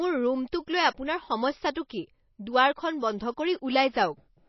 মোৰ ৰুমটোক লৈ আপোনাৰ সমস্যাটো কি? দুৱাৰখন বন্ধ কৰি ওলাই যাওক।